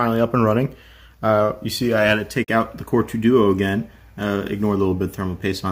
finally up and running. Uh, you see I had to take out the Core 2 Duo again, uh, ignore a little bit of thermal paste on